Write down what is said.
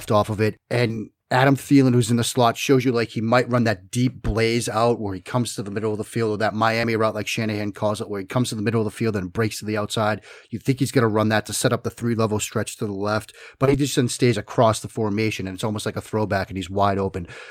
off of it. And Adam Thielen, who's in the slot, shows you like he might run that deep blaze out where he comes to the middle of the field or that Miami route like Shanahan calls it, where he comes to the middle of the field and breaks to the outside. You think he's going to run that to set up the three level stretch to the left, but he just then stays across the formation and it's almost like a throwback and he's wide open.